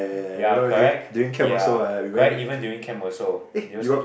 ya correct ya correct even during camp also they also